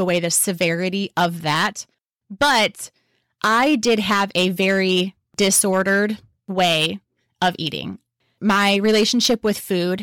away the severity of that. But I did have a very disordered way of eating. My relationship with food